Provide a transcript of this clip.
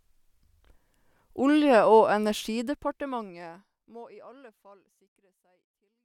Olje- og energidepartementet må i alle fall sikre seg